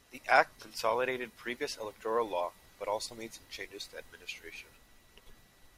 The Act consolidated previous electoral law, but also made some changes to administration.